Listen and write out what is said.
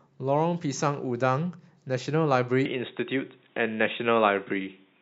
Lorong Pisang Udang National Library Institute and National Library